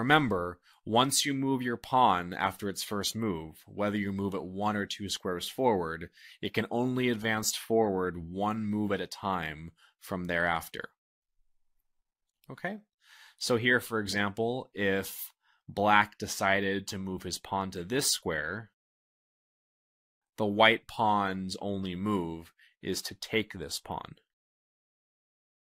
remember, once you move your pawn after its first move, whether you move it one or two squares forward, it can only advance forward one move at a time from thereafter. Okay? So here, for example, if black decided to move his pawn to this square, the white pawn's only move is to take this pawn.